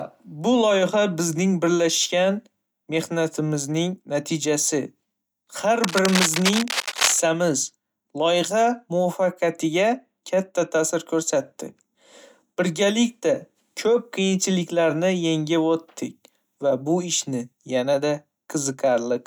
bu loyiha bizning birlashgan mehnatimizning natijasi. Har birimizning hissamiz loyiha muvaffaqiyatiga katta ta'sir ko'rsatdi. Birgalikda ko'p qiyinchiliklarni yengib o'tdik va bu ishni yanada qiziqarli